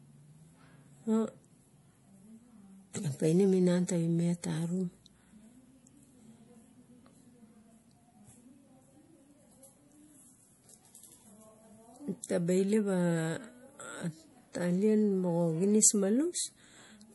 painim iunan tavimet tarum ne taba ailep a talien moxa xinis malus